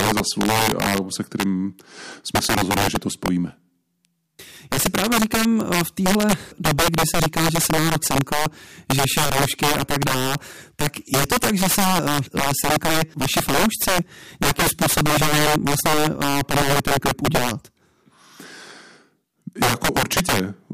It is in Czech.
za svůj a se kterým jsme se rozhodli, že to spojíme. Já si právě říkám eh, v téhle době, kdy se říká, že se národ semkl, že je roušky a tak dál, tak je to tak, že se eh, eh, semkli vaši fanoušci nějakým způsobem, že vám vlastně pomohli ten klip udělat? Jako určitě,